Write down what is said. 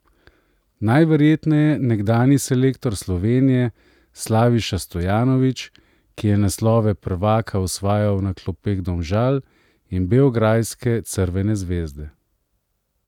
Najverjetneje nekdanji selektor Slovenije Slaviša Stojanović, ki je naslove prvaka osvajal na klopeh Domžal in beograjske Crvene zvezde.